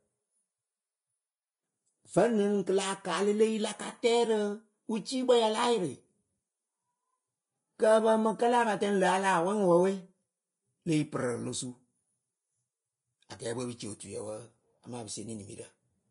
vǝnɨŋ kɨ láa kaalɨ, le yi la ka tɛrɨ wɨcikpǝ ya la yɩrɩ kǝ pǝ mɨ kǝlɨ apatɛŋ la a la wɛ ŋwɨ wǝ we, le yi pirǝrǝ lo su. Akɛɛpɨ we pɨ ci otuyǝ wǝǝ amaa pɨ sieni nimirǝ.